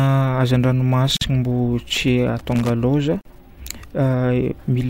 hazan-dranomasigny mbô tsy hahatonga loza: